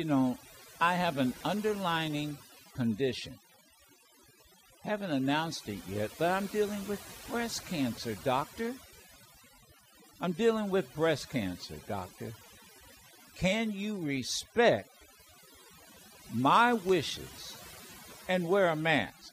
know, I have an underlining condition. Haven't announced it yet, but I'm dealing with breast cancer, doctor. I'm dealing with breast cancer, doctor. Can you respect my wishes and wear a mask?